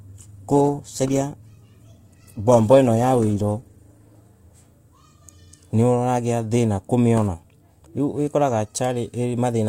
gucaria mvombo ino ya oil- o niuragia thina kumiona. Riu wikoraga challenge mathira